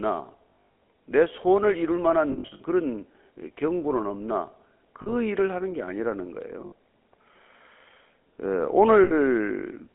없나? 내 소원을 이룰 만한 무슨 그런 경고는 없나? 그 일을 하는 게 아니라는 거예요. 예, 오늘